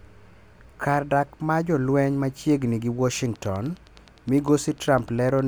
Kar dak ma jolwenymachiegni gi Washington, Migosi Trump lero